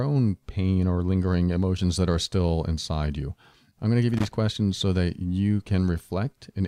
own pain or lingering emotions that are still inside you. I'm going to give you these questions so that you can reflect and